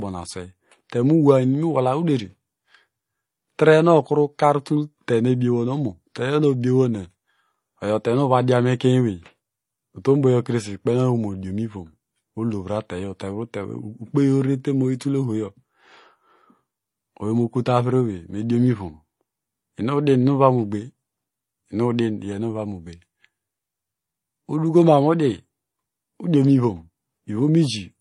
temuwa inum iwola irenu okru kar tul tenu ebie won omo teyo nuebiewonyo oyo temu uvadian muekeny ewey utom boyokrese ikpenokuru oweymodio mivom mulovra teyo ukpeyo orerete ma- a oyitule ohohio owey mokotu avre owey modiomvom inim nu udim iyonu uvamugbe inudin uvamgbe udokomam udi, udiomvom ivom iji